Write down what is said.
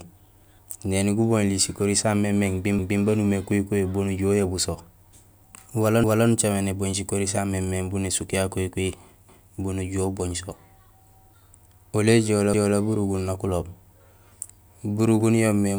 néni goboñuli sikori sa mémééŋ biin baan imimé kuhikuhi bo nujuhé uyabul so wala nucaméén ébooñ sikori samémééŋ bun nésuk ya kuhikuhi bo nujuhé ubooñ so oli éjoola burugun nak uloob; burugun bo boomé